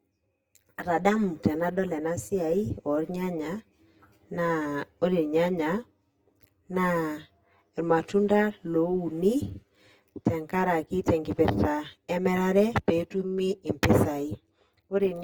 atadamu tenadol enasiai ornyanya, naa ore irnyanya naa irmatunda louni, tenkaraki tenkipirta emirare petumi impisai. Ore